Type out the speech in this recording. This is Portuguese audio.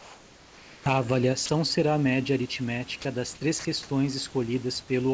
A avaliação será a média aritmética das três questões escolhidas pelo